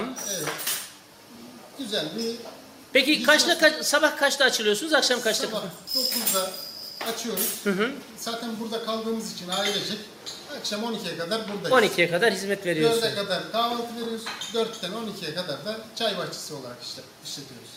Evet. Güzel bir... Peki kaçta, kaç, sabah kaçta açılıyorsunuz, akşam kaçta? Sabah 9'da açıyoruz. Hı hı. Zaten burada kaldığımız için ailecek akşam 12'ye kadar buradayız. 12'ye kadar hizmet veriyoruz. 4'e kadar kahvaltı veriyoruz. 4'ten 12'ye kadar da çay bahçesi olarak işte işletiyoruz.